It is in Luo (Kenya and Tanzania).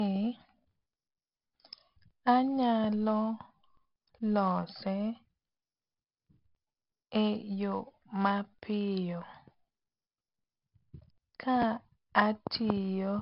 anyalo lose e yo mapiyo ka atiyo